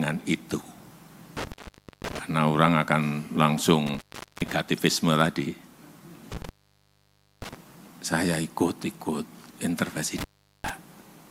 dengan itu. Karena orang akan langsung negativisme tadi saya ikut-ikut intervensi.